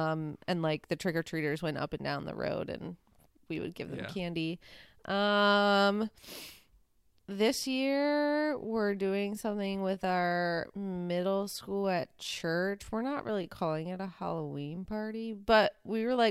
um, and like the trick or treaters went up and down the road and we would give them yeah. candy. Um, this year we're doing something with our middle school at church. We're not really calling it a Halloween party, but we were like